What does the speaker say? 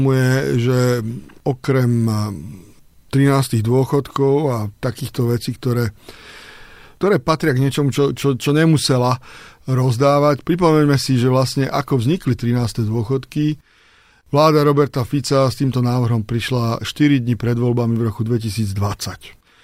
uvedomuje, že okrem 13 eh, dôchodkov a takýchto vecí, ktoré, ktoré patria k niečomu, čo, čo, čo nemusela rozdávať. Pripomeňme si, že vlastne ako vznikli 13. dôchodky, vláda Roberta Fica s týmto návrhom prišla 4 dní pred voľbami v roku 2020.